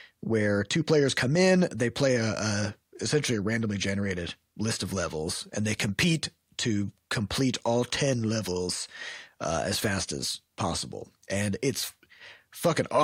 where two players come in, they play a, a essentially a randomly generated list of levels, and they compete to complete all 10 levels uh, as fast as possible. And it's fucking